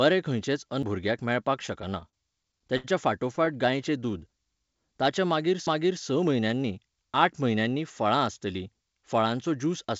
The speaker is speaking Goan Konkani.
बरें खंयचेच अन्न भुरग्याक मेळपाक शकना. तेच्या फाटोफाट गायचे दूद. ताच्या मागीर स म्हयन्यांनी, आठ म्हयन्यांनी फळां आसतलीं, फळांचो ज्युस